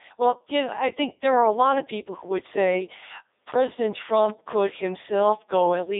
Well, you know, I think there are a lot of people who would say President Trump could himself go at